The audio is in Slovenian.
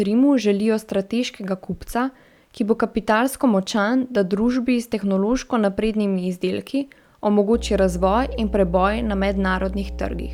Trimu želijo strateškega kupca, ki bo kapitalsko močan, da družbi s tehnološko naprednimi izdelki omogoči razvoj in preboj na mednarodnih trgih.